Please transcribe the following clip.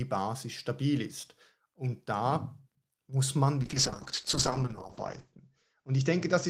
Basis stabil ist. Und da muss man, wie gesagt, zusammenarbeiten. Und ich denke, das